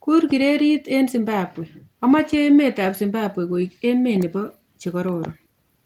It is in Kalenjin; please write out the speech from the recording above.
ku-ur kriketit ing Zimbabwe; amache emet ab Zimbabwe koek emet nebo chekororon"